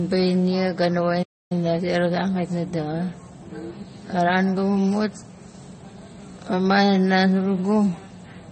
bain nia ga ha woxin a zera zan kait na daxa a ran ga mumut, mama na nana zurugu